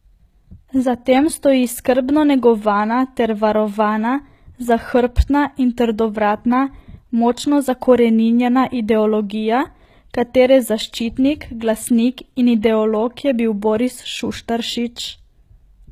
Za tem stoji skrbno negovana ter varovana, zahrbtna in trdovratna, močno zakoreninjena ideologija, katere zaščitnik, glasnik in ideolog je bil Boris Šuštaršič.